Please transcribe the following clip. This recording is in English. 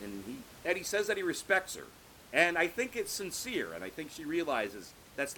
And he Eddie says that he respects her, and I think it's sincere, and I think she realizes that's